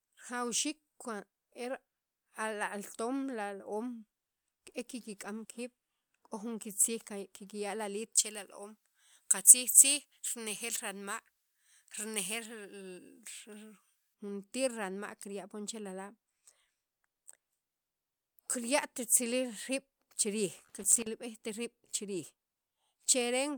Jawxiik cuan er el laltoom lal- oom e kik'am kiib' k'o jun kikitzij kay kirya' li aliit che li al- oon qatzijtzij renejeel ranma', renejeel lll juntir ranma' kirya' poon che lalaab', kirya't ritzilijt riib' chi riij kirtzilb'ejt riib' chi riij cheren